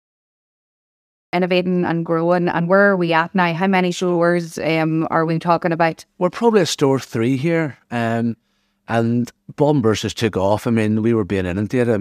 innovating and growing. And where are we at now? How many stores um, are we talking about? We're probably a store three here. Um, and bombers just took off. I mean, we were being inundated. I